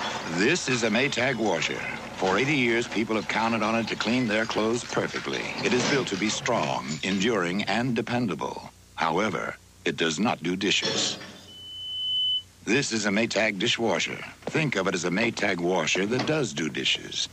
This is a Maytag washer. For 80 years, people have counted on it to clean their clothes perfectly. It is built to be strong, enduring, and dependable. However, it does not do dishes. This is a Maytag dishwasher. Think of it as a Maytag washer that does do dishes.